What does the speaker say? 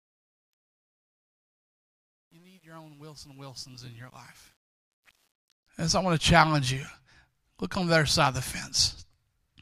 more. You need a community. You need your own Wilson Wilsons in your life. And so I want to challenge you look on the other side of the fence.